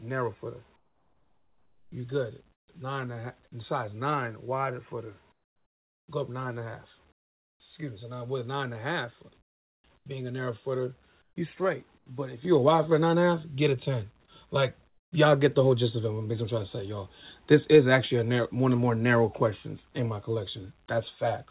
narrow footer, you're good. Nine and a half, in size nine, wider footer, go up nine and a half. Excuse me. So now with nine and a half, being a narrow footer, you straight. But if you're a wide footer, nine and a half, get a 10. Like, y'all get the whole gist of it. I'm basically trying to say, y'all, this is actually a narrow, one of the more narrow questions in my collection. That's facts.